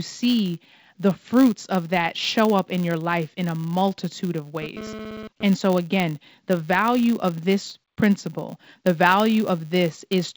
see the fruits of that show up in your life in a multitude of ways. And so, again, the value of this principle, the value of this is